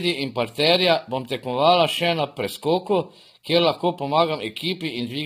in parterja bom tekmovala še na preskoku, kjer lahko pomagam ekipi in